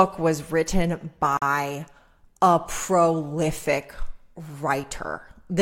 book was written by a prolific writer.